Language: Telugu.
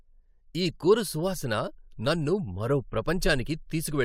ఈ కూర సువాసన నన్ను మరో ప్రపంచానికి